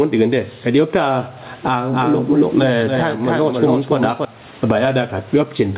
mun dikin dee, kat yi mop te a time mɨ lokaci ku mun po dak ɓe ya iya kat, yi mop cin